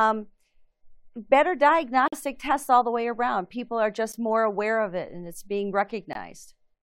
Um, better diagnostic tests all the way around. People are just more aware of it and it's being recognized.